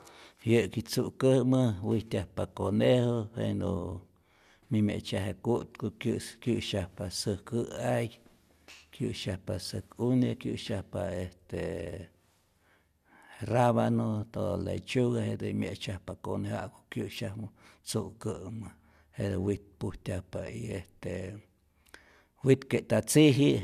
Yä'ki tzu'kämä wijtyajpa conejo, jenä mi mye'tzyaje ku'tku kyä's kyä'syajpa säjkä ay, kyäsyajpa säk'une', kyä'syajpa estee rabano, todo lechuga, jete mye'tzyajpa conejo' ja'ku kyä'syaju tzu'kämä, jete witpujtyajpa y este witke'ta tziji'